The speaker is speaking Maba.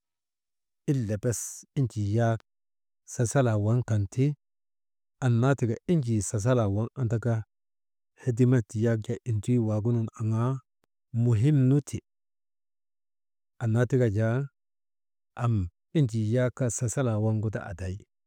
ila bes enjii yak sasalaa waŋ kan ti, annaa tika enjii sasalaa waŋ andaka, hedimak yak jaa indrii waagunun aŋaa muhim nu ti. Annaa tika jaa am enjii yak sasalaa waŋgu ti aday,